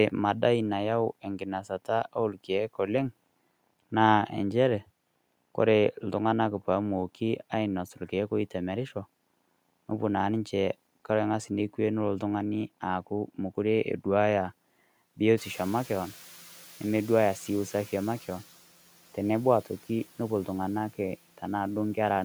madai nayau enkinosata o ilkeek oleng', naa enchere ore iltung'ana ilkeek oitemerisho, nepuo naa ninche, kore naa ning'as nikwe nelo ltung'ani aaku meduaya biotisho e makewan, nimiduaya sii usafii e makewan tenebo aitoki tenepuo iltung'ana aingua tanaa duo inkera